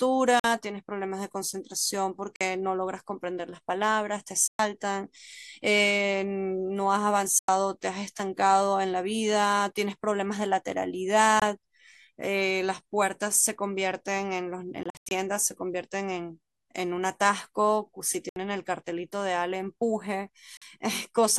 tienes problemas de concentración porque no logras comprender las palabras, te saltan, eh, no has avanzado, te has estancado en la vida, tienes problemas de lateralidad eh, las puertas se convierten en, los- en las tiendas, se convierten en, en un atasco, si tienen el cartelito de Ale, empuje, eh, cosas